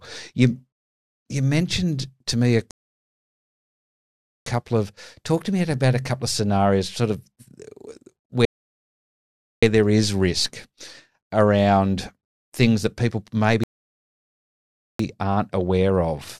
You you mentioned to me a couple of talk to me about a couple of scenarios, sort of where there is risk around things that people maybe aren't aware of.